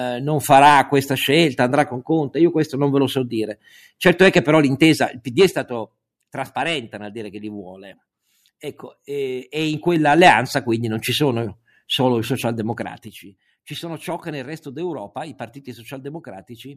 eh, non farà questa scelta, andrà con Conte, io questo non ve lo so dire. Certo è che però l'intesa, il PD è stato trasparente nel dire che li vuole, ecco, e, e in quell'alleanza quindi non ci sono solo i socialdemocratici, ci sono ciò che nel resto d'Europa i partiti socialdemocratici